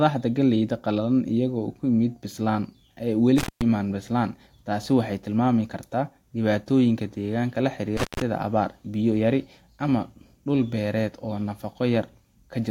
madaxda galleyda qalalaan iyagoo aan weli bislaan, taas waxay tilmaami kartaa dhibaatooyin deegaanka la xiriira sida abaar, biyo yari, ama dhul-beereedkii oo nafaqo yari ka